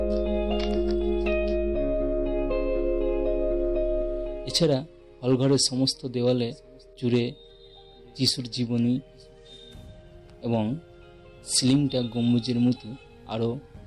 এছাড়া হলঘরের সমস্ত দেওয়ালে জুড়ে যিশুর জীবনী এবং সিলিংটা গম্বুজের মতো আরও